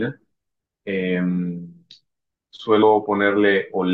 Em, Suelo ponerle o